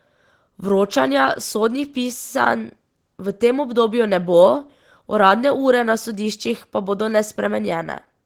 Vročanja sodnih pisanj v tem obdobju ne bo, uradne ure na sodiščih pa bodo nespremenjene.